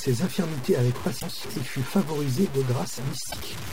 ses infirmités avec patience et fut favorisé de grâces mystiques.